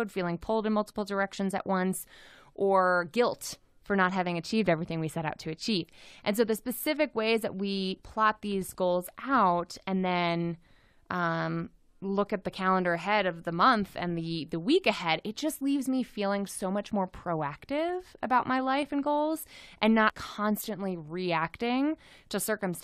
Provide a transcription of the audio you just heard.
feeling pulled in multiple directions at once, or guilt for not having achieved everything we set out to achieve. And so the specific ways that we plot these goals out and then um, look at the calendar ahead of the month and the the week ahead, it just leaves me feeling so much more proactive about my life and goals and not constantly reacting to circumstance,